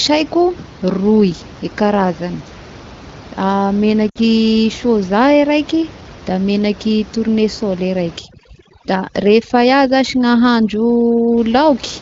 ampiasaiko roy i karazagny megnaky sôza araiky da megnaky tornesôly raiky, da rehefa iaho zashy nahandro laoky